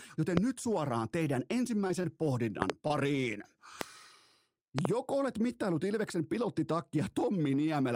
joten nyt suoraan teidän ensimmäisen pohdinnan pariin. Joko olet mittailut Ilveksen pilottitakkia Tommi Niemelän